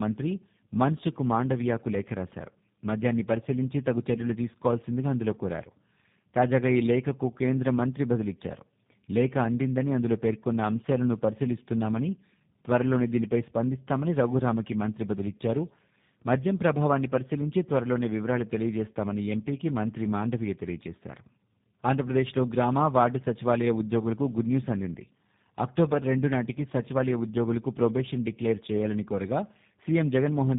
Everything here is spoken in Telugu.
మంత్రి మన్సుఖ్ మాండవియాకు లేఖ రాశారు మద్యాన్ని పరిశీలించి తగు చర్యలు తీసుకోవాల్సిందిగా అందులో కోరారు తాజాగా ఈ లేఖకు కేంద్ర మంత్రి బదులిచ్చారు లేఖ అందిందని అందులో పేర్కొన్న అంశాలను పరిశీలిస్తున్నామని త్వరలోనే దీనిపై స్పందిస్తామని రఘురామకి మంత్రి బదులిచ్చారు మద్యం ప్రభావాన్ని పరిశీలించి త్వరలోనే వివరాలు తెలియజేస్తామని ఎంపీకి మంత్రి మాండవీయ తెలియజేశారు ఆంధ్రప్రదేశ్లో గ్రామ వార్డు సచివాలయ ఉద్యోగులకు గుడ్ న్యూస్ అందింది అక్టోబర్ రెండు నాటికి సచివాలయ ఉద్యోగులకు ప్రొబేషన్ డిక్లేర్ చేయాలని కోరగా సీఎం జగన్మోహన్